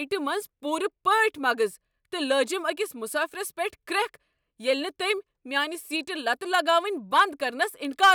منٛز پوٗرٕ پٲٹھۍ مغز تہٕ لٲجم أکس مسٲفرس پیٹھ کرٛیکھ ییٚلہ نہٕ تٔمۍ میانیہ سیٹہِ لتہٕ لگاونہ بند کرنس انکار